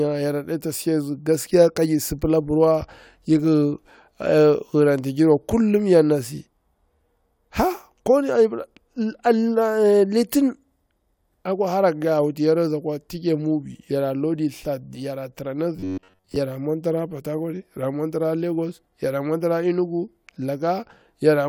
yora ɗe ta si azi gaskiya ka jir si pila abirwa iki hiranti girwa, kullum yar na si, ha ko ne, i pila litin akwa hara nga wutiyaru azi yara kwala lodi akwa tiker mubi, mi yar tharti azi yora mwantari a port harcourt, yora mwantari a lagos, a enugu laka yora